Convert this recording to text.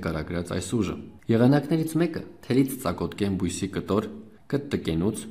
նկարագրած այս ուժը։ Եղանակներից մեկը թելից ծակոտկեն բույսի կտոր կտկենուց